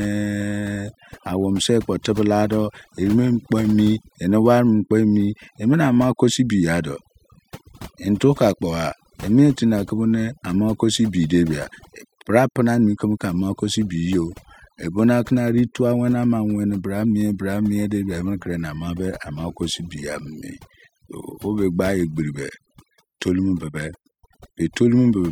nahi awo mennese kpo tibe lado emene mini kpo emi eni wari mini kpo emi emene apa oko o bia do ensi ka kpo gha emiye timi na ama oko si bide bia bra pina nimi keme ka ama okosibi yo ebonakene ari twa wene ama wene bra bra miede bia eme kuri nake ne amu be ama oko subiamimi so obe gba iyi egheri be rowmobebe be tolu mobe e